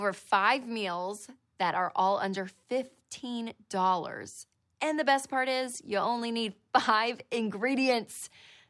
over five meals that are all under $15. And the best part is, you only need five ingredients.